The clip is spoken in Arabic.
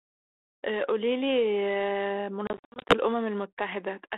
آه، قوليلي آه، منظمة الأمم المتحدة